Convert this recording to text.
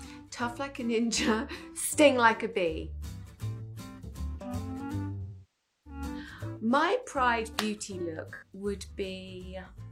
Tough like a ninja, sting like a bee. My pride beauty look would be